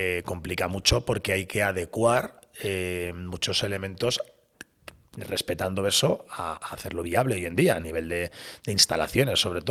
complica mucho porque hay que adecuar muchos elementos respetando eso a, hacerlo viable hoy en día, a nivel de, instalaciones sobre